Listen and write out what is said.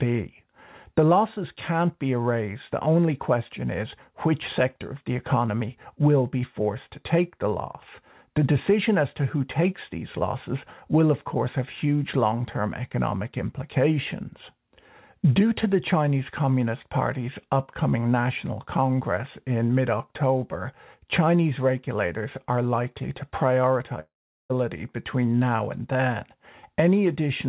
be. The losses can't be erased. The only question is which sector of the economy will be forced to take the loss. The decision as to who takes these losses will, of course, have huge long term economic implications. Due to the Chinese Communist Party's upcoming National Congress in mid October, Chinese regulators are likely to prioritize stability between now and then. Any additional